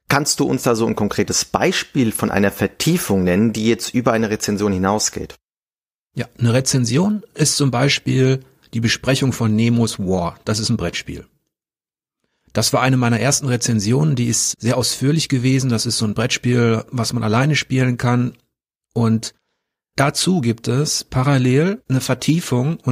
kannst du uns da so ein konkretes Beispiel von einer Vertiefung nennen, die jetzt über eine Rezension hinausgeht? Ja, eine Rezension ist zum Beispiel die Besprechung von Nemos War. Das ist ein Brettspiel. Das war eine meiner ersten Rezensionen, die ist sehr ausführlich gewesen. Das ist so ein Brettspiel, was man alleine spielen kann. Und Dazu gibt es parallel eine Vertiefung und